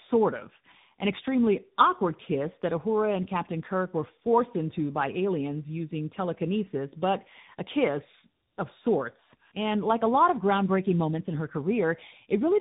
sort of. An extremely awkward kiss that Uhura and Captain Kirk were forced into by aliens using telekinesis, but a kiss of sorts. And like a lot of groundbreaking moments in her career, it really